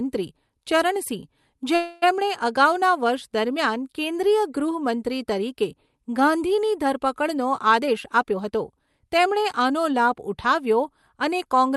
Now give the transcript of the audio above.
મંત્રી, ચરણ સિંહ, જેમણે અગાઉના વર્ષ દરમિયાન કેન્દ્રીય ગૃહ મંત્રી તરીકે ગાંધીની ધરપકડનો આદેશ આપ્યો હતો, તેમણે આનો લાભ ઉઠાવ્યો અને